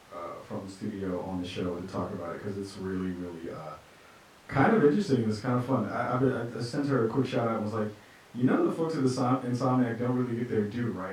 uh, from the studio on the show to talk about it because it's really really uh, kind of interesting and it's kind of fun. I, I, I sent her a quick shout out and was like, you know the folks at Insom- Insomniac don't really get their due, right?